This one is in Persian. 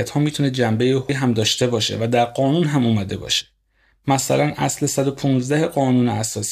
ها میتونه جنبه حقوقی هم داشته باشه و در قانون هم اومده باشه مثلا اصل 115 قانون اساسی